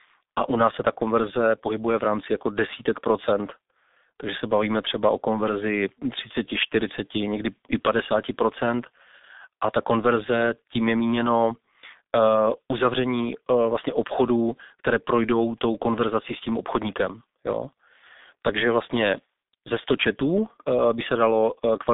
A u nás se ta konverze pohybuje v rámci jako desítek procent. Takže se bavíme třeba o konverzi 30, 40, někdy i 50 procent. A ta konverze tím je míněno, Uh, uzavření uh, vlastně obchodů, které projdou tou konverzací s tím obchodníkem. Jo? Takže vlastně ze 100 četů uh, by se dalo